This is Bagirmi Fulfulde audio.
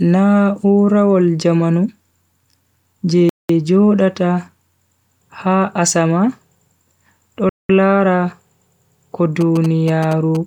Na'urawol jamanu je jodata ha asama do lara ko duniyaaru